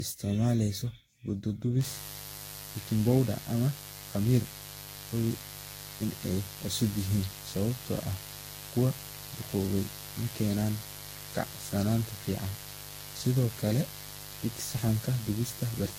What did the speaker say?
hubi in aay cusub yihiin, sido kale dig saxanka dubista